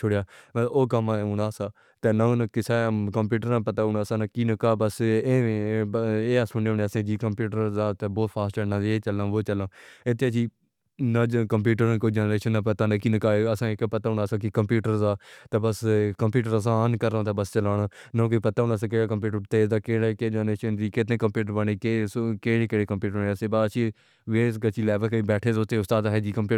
چھوڑ یا وہ کام ہے انصاف تانو کوئی کمپیوٹر نہ پتا ہونا سا نہ کینکا بس ایسا لگتا ہے کہ کمپیوٹرز تے بہت فاسٹ ہے یہ چلوں وہ چلوں تے جی نہ کمپیوٹر کو جنریشن پتا نہ کے کہ اسے پتا ہونا چاہیے کہ کمپیوٹرز تے بس کمپیوٹرز آن کرنا تاکہ بس چلانا ہونا پتا ہونا چاہیے۔ کمپیوٹر تیز ہے کے جانے کے جانچنڈی کیتنی کمپیوٹر کی کے کمپیوٹرز سے باہر ویسے لیبر کی بیٹھے ہوئے استاد ہے کہ کمپیوٹر